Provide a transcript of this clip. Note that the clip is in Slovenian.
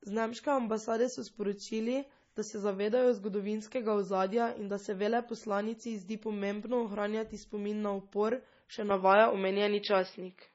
Z nemške ambasade so sporočili, da se zavedajo zgodovinskega ozadja in da se veleposlanici zdi pomembno ohranjati spomin na upor, še navaja omenjeni časnik.